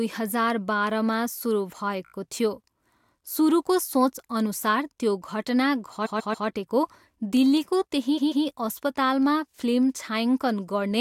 दुई हजार बाह्रमा सुरु भएको थियो, सुरुको सोचअनुसार त्यो घटना घटेको दिल्लीको त्यही अस्पतालमा फिल्म छायाङ्कन गर्ने